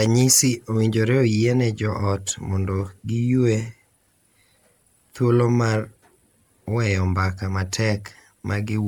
ranyisi, owinjore oyiene jo ot mondo giyue thuolo mar weyo mbaka matek ma